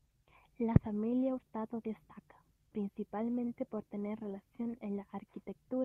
La familia Hurtado destaca, principalmente por tener relación en la arquitectura